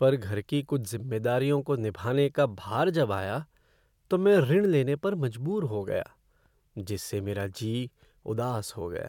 पर घर की कुछ जिम्मेदारियों को निभाने का भार जब आया तो मैं ऋण लेने पर मजबूर हो गया, जिससे मेरा जी उदास हो गया।